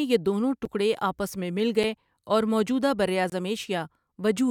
یہ دونوں ٹکڑے آپس میں مل گئے اور موجودہ بر اعظم ایشیا وجود